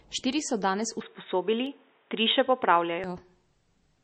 Štiri so danes usposobili, tri še popravljajo.